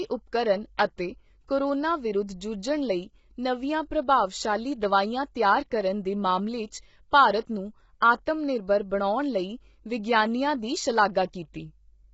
ਉਪਕਰਨ ਅਤੇ ਕੋਰੋਨਾ ਵਿਰੁੱਧ ਜੂਝਣ ਲਈ ਨਵੀਆਂ ਪ੍ਰਭਾਵਸ਼ਾਲੀ ਦਵਾਈਆਂ ਤਿਆਰ ਕਰਨ ਦੇ ਮਾਮਲੇ ਚ ਭਾਰਤ ਨੂੰ ਆਤਮ ਨਿਰਭਰ ਬਣਾਉਣ ਲਈ ਵਿਗਿਆਨੀਆਂ ਦੀ ਸ਼ਲਾਘਾ ਕੀਤੀ।